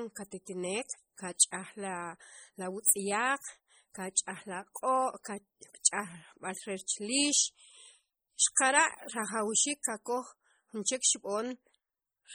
katitinwnek kach'aj la wutz'yaq kach'aj la q'o' kach'aj kach'aj rib'al liix xaqara' rajawxiik kakoj jun chek xib'on